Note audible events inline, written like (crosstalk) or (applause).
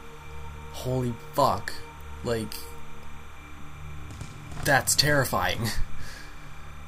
Holy fuck. Like, that's terrifying. (laughs)